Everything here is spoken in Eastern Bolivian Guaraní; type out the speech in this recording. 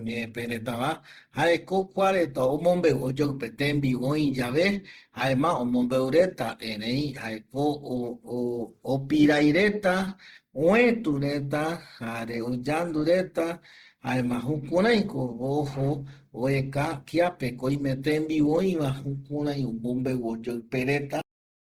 ñepe retava jaeko kua reta omombeu oyoƚpe tembiu öi yave jaema omombeu reta erei jaeko opirai reta, oëtu reta jare oyandu reta jaema jukuraiko ojo oeka kiapeko oime tembiu oïa jukurai omombeu oyoƚpe reta